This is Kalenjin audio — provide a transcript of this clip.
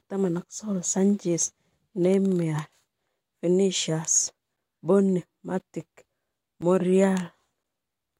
Sanchez, Neymar, Vinicius Jr,Bony, Matic, Monreal